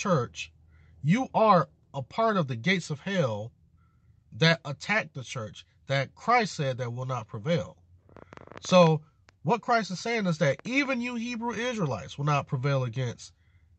church, you are a part of the gates of hell that attack the church that Christ said that will not prevail. So what Christ is saying is that even you Hebrew Israelites will not prevail against